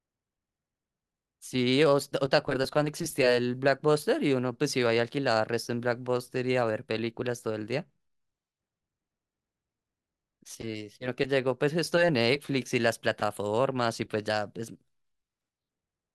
Sí, o, s- o te acuerdas cuando existía el Blackbuster y uno pues iba y alquilaba resto en Blackbuster y a ver películas todo el día. Sí, sino que llegó pues esto de Netflix y las plataformas y pues ya, pues